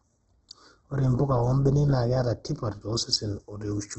ore mpuka oo mbenek naa keeta tipat tosesen oo te ushumi